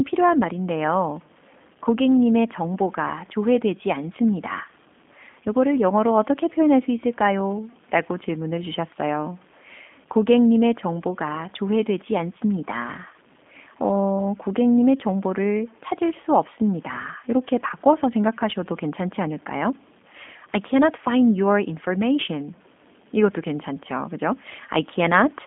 필요한 말인데요. 고객님의 정보가 조회되지 않습니다. 요거를 영어로 어떻게 표현할 수 있을까요? 라고 질문을 주셨어요. 고객님의 정보가 조회되지 않습니다. 어, 고객님의 정보를 찾을 수 없습니다. 이렇게 바꿔서 생각하셔도 괜찮지 않을까요? I cannot find your information. 이것도 괜찮죠. 그죠? I cannot